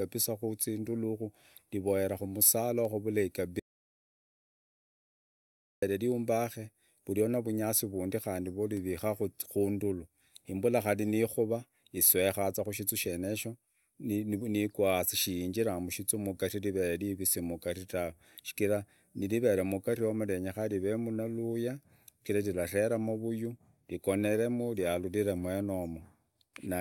kundulu yako vivohera vurahi kumusala vyumbaka vurio vununyasi vyariveka kandulu imbula kari nikuba isweka kundulu kuziuu nigwa hasi siyingera msizuu mgatee vyivesimuu deve chigare rive mgate genyekana vivemu nuruya chigara riratera amavuyo vigoncremu vyaruremu mwenemu na